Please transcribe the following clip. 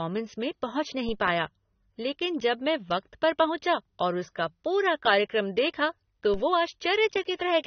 performance में पहुँच नहीं पाया लेकिन जब मैं वक्त पर पहुँचा और उसका पूरा कार्यक्रम देखा, तो वो आश्चर्यचकित रह